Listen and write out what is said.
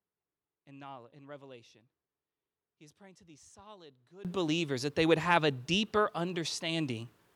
and knowledge and revelation. He's praying to these solid, good believers that they would have a deeper understanding